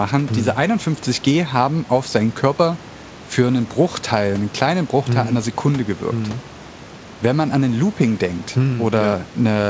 machen, mhm. diese 51G haben auf seinen Körper für einen Bruchteil, einen kleinen Bruchteil mhm. einer Sekunde gewirkt. Mhm. Wenn man an ein Looping denkt hm, oder ja. eine,